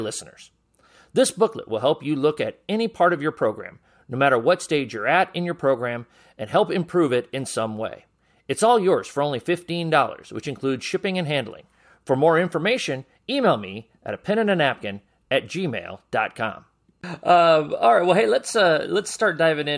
listeners? This booklet will help you look at any part of your program no matter what stage you're at in your program, and help improve it in some way. It's all yours for only $15, which includes shipping and handling. For more information, email me at a pen and a napkin at gmail.com. Um, all right. Well, hey, let's uh, let's start diving